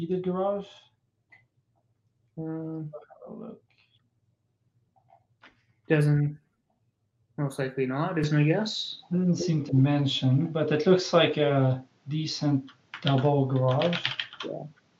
heated garage? Um, doesn't most likely not, is my guess. Didn't seem to mention, but it looks like a decent double garage. Yeah.